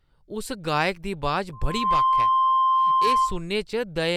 उस गायक दी अबाज बड़ी बक्ख ऐ। एह् सुनने च